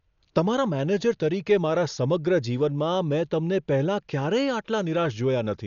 તમારા મેનેજર તરીકે મારા સમગ્ર જીવનમાં, મેં તમને પહેલાં ક્યારેય આટલા નિરાશ જોયા નથી.